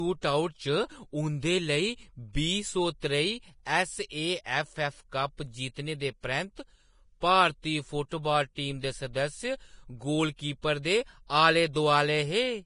Shootout च उंʼदे लेई बीह् सौ त्रेई ऐस्स.ए.ऐफ्फ.ऐफ्फ. कप जित्तने दे परैंत्त भारती फुटबाल टीम दे सदस्य गोलकीपर दे आलै-दोआलै हे।